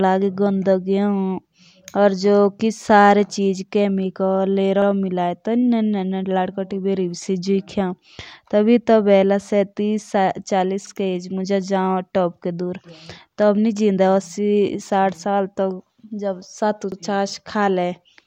लड़कोटू बेरी भी से खिलाओ।